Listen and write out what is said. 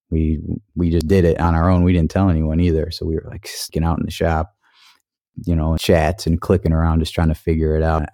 we we just did it on our own. We didn't tell anyone either, so we were like sneaking out in the shop, you know, in chats and clicking around, just trying to figure it out. I,